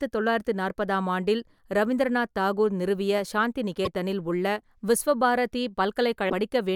தொள்ளாயிரத்து நாற்பதாம் ஆண்டில், ரவீந்திரநாத் தாகூர் நிறுவிய ஷாந்திநிகேதனில் உள்ள விஸ்வ பாரதி பல்கலைக்கழகத்தில் படிக்க